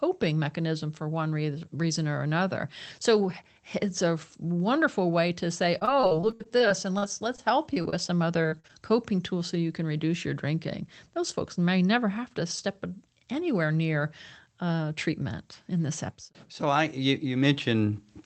coping mechanism for one re- reason or another. So it's a wonderful way to say, "Oh, look at this, and let's let's help you with some other coping tools so you can reduce your drinking." Those folks may never have to step anywhere near uh, treatment in this episode. So I, you, you, mentioned